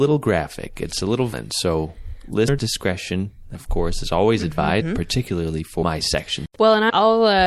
little graphic. It's a little violent. So listener discretion of course is always mm-hmm. advised mm-hmm. particularly for my section well and i'll uh,